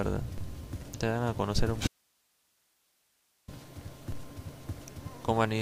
verdad. Te dan a conocer un poco cómo han